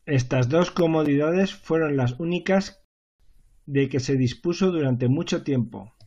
Estas dos comodidades fueron las únicas de que se dispuso durante mucho tiempo.